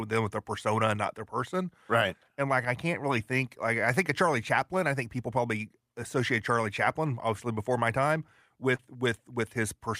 with them with their persona and not their person. Right. And like I can't really think like I think of Charlie Chaplin. I think people probably associate Charlie Chaplin, obviously before my time, with with with his